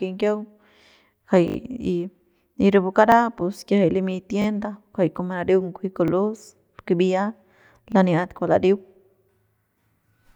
kinyiaung jay y y rapu kara pus kiajay limy tienda jay kua manadeung kunji kul'us pu kibia laniat kua ladeung.